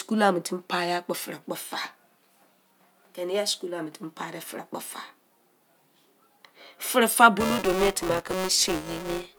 schoola pai yan bo fere kpo fa, kene gan schoola mutimi pai de fere kpo fa fere fa bulou do mien timi komo sei nimi.